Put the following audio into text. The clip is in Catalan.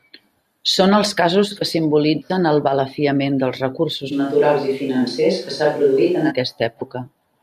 Són els casos que simbolitzen el balafiament dels recursos naturals i financers que s'ha produït en aquesta època.